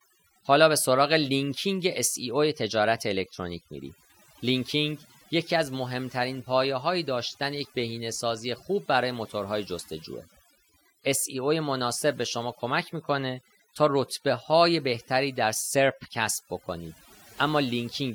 حالا به سراغ لینکینگ SEO تجارت الکترونیک میریم. لینکینگ یکی از مهمترین پایه داشتن یک بهینه سازی خوب برای موتورهای جستجوه. SEO مناسب به شما کمک میکنه تا رتبه های بهتری در سرپ e کسب بکنید اما لینکینگ